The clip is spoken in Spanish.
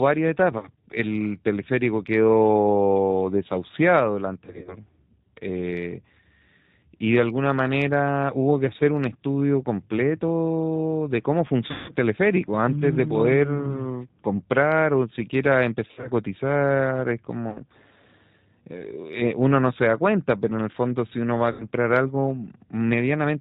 varias etapas el teleférico quedó desahuciado el anterior. Eh, y de alguna manera hubo que hacer un estudio completo de cómo funciona teleférico antes de poder mm. comprar o siquiera empezar a cotizar. Es como eh, eh, uno no se da cuenta, pero en el fondo si uno va a comprar algo, medianamente